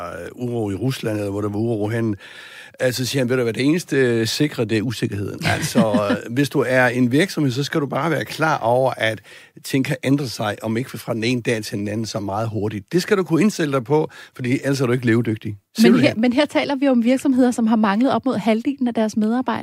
øh, uro i Rusland, eller hvor der var uro hen, altså siger han, ved du hvad, det eneste øh, sikre, det er usikkerheden. Altså, hvis du er en virksomhed, så skal du bare være klar over, at ting kan ændre sig, om ikke fra den ene dag til den anden, så meget hurtigt. Det skal du kunne indstille dig på, fordi ellers er du ikke levedygtig. Men her, men her taler vi om virksomheder, som har manglet op mod halvdelen af deres medarbejdere.